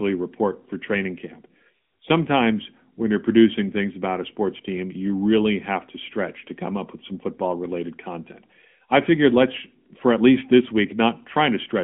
report for training camp. Sometimes when you're producing things about a sports team, you really have to stretch to come up with some football related content. I figured let's, for at least this week, not try to stretch